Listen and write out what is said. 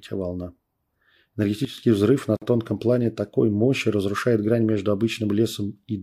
волна. Энергетический взрыв на тонком плане такой мощи разрушает грань между обычным лесом и